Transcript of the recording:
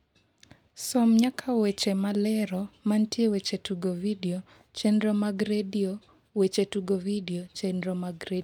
som nyaka weche malero mantie weche tugo vidio chenro mag redio weche tugo vidio chenro mag